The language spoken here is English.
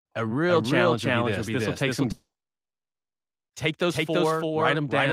a real challenge would be this this will take some take those four, write them down,